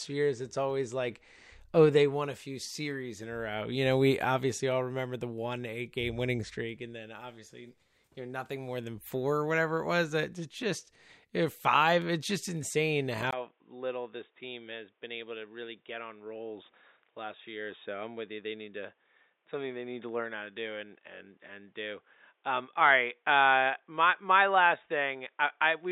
few years, it's always like oh, they won a few series in a row. You know, we obviously all remember the one eight game winning streak, and then obviously, you know, nothing more than four or whatever it was. It's just five. It's just insane how little this team has been able to really get on rolls the last few years. So I'm with you. They need to something they need to learn how to do and and and do. Um, all right. Uh, my my last thing. I, I we've